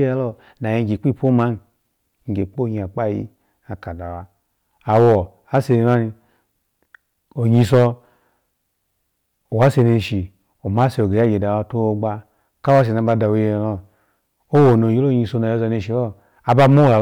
ya yalo ne yigye kpo ipomali, gigye kponya, kpa yi aka daak awo ase mani nyiso wase neshi, omasu ageyagyu dawa toweo gbo gba, kawoso naba dawo iye nilo, owoni oggolo nyiso ni aya yoza neshilo, aba molalo